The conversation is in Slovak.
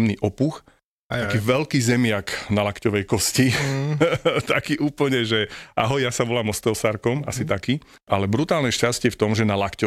jemný opuch aj, taký veľký zemiak na lakťovej kosti. Mm. taký úplne, že ahoj, ja sa volám osteosarkom, mm. asi taký. Ale brutálne šťastie v tom, že na lakťovej